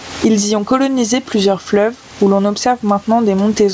Ils y ont colonisé plusieurs fleuves où l'on observe maintenant des montaisons